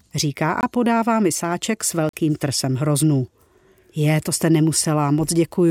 říká a podává mi sáček s velkým trsem hroznů. Je, to jste nemusela, moc děkuju.